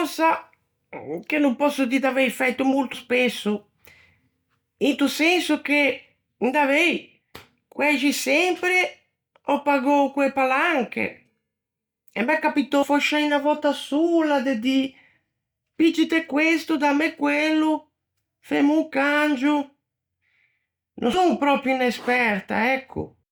cösa che no pòsso dî d'avei fæto molto spesso, into senso che in davei, quæxi sempre ò pagou co-e palanche, e m'é capitou fòscia unna vòtta sola de dî "piggite questo e damme quello, femmo o cangio". No son pròpio unn'esperta, ecco.